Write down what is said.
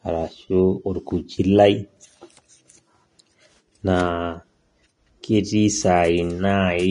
arashu orkuchi lai, naa ketii saai nai